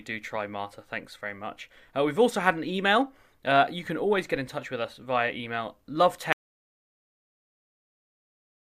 do try, Marta, thanks very much. Uh, we've also had an email. Uh, you can always get in touch with us via email lovetennispod from